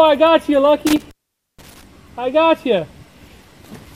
I got you, Lucky. I got you.